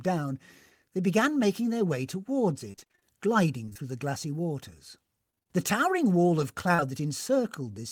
down, they began making their way towards it, gliding through the glassy waters. The towering wall of cloud that encircled this